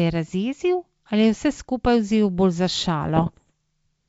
je razjezil ali je vse skupaj vzel bolj za šalo?